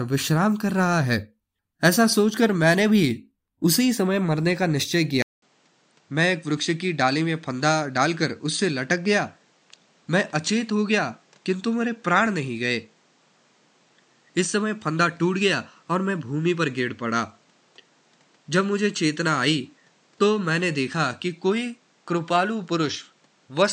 विश्राम कर रहा है ऐसा सोचकर मैंने भी उसी समय मरने का निश्चय किया मैं एक वृक्ष की डाली में फंदा डालकर उससे लटक गया मैं अचेत हो गया किंतु मेरे प्राण नहीं गए इस समय फंदा टूट गया और मैं भूमि पर गिर पड़ा जब मुझे चेतना आई तो मैंने देखा कि कोई कृपालु पुरुष